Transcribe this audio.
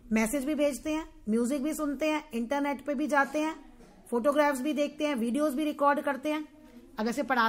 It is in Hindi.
मैसेज भी भेजते हैं म्यूजिक भी सुनते हैं इंटरनेट पे भी जाते हैं फोटोग्राफ्स भी देखते हैं वीडियोस भी रिकॉर्ड करते हैं अगर से पढ़ाते